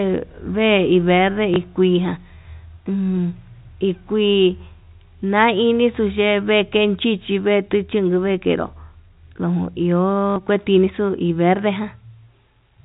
vee hi verde hi kuijan uun ikui nainixu che vee chichi vee, vee tuchunku vee kenro ndon iho kue inixuu iverde ján.